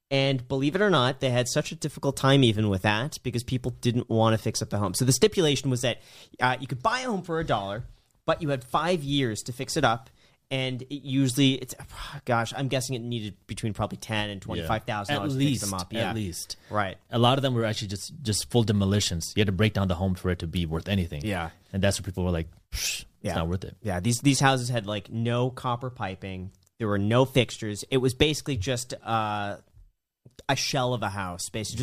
And believe it or not, they had such a difficult time even with that because people didn't want to fix up the home. So the stipulation was that uh, you could buy a home for a dollar, but you had five years to fix it up. And it usually, it's gosh, I'm guessing it needed between probably ten and twenty five thousand yeah. dollars to least, fix them up. Yeah. At least, right? A lot of them were actually just just full demolitions. You had to break down the home for it to be worth anything. Yeah, and that's where people were like, it's yeah. not worth it. Yeah, these these houses had like no copper piping. There were no fixtures. It was basically just uh, a shell of a house, basically